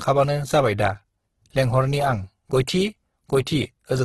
लांखाबानो जाबायददा लेंहरनि आं गयथि गयथि ओजों